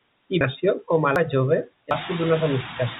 Hibernació com a jove base d'una ramificació